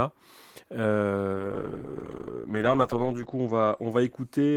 mais là, en attendant, du coup, on va, on va écouter